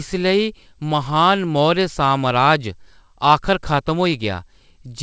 इसलेई, महान मौर्य सामराज आखर खत्म होई गेआ,